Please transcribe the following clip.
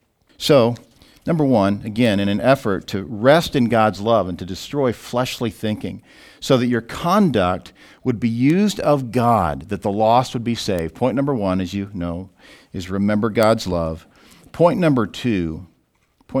So, Number one, again, in an effort to rest in God's love and to destroy fleshly thinking, so that your conduct would be used of God, that the lost would be saved. Point number one, as you know, is remember God's love. Point number two, point